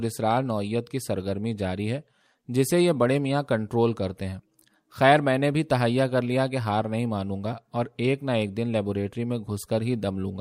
پرسرار نوعیت کی سرگرمی جاری ہے جسے یہ بڑے میاں کنٹرول کرتے ہیں خیر میں نے بھی تہیا کر لیا کہ ہار نہیں مانوں گا اور ایک نہ ایک دن لیبوریٹری میں گھس کر ہی دم لوں